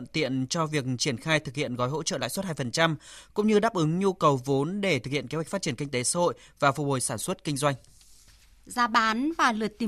tiện cho việc triển khai thực hiện gói hỗ trợ lãi suất 2% cũng như đáp ứng nhu cầu vốn để thực hiện kế hoạch phát triển kinh tế xã hội và phục hồi sản xuất kinh doanh. Giá bán và lượt tìm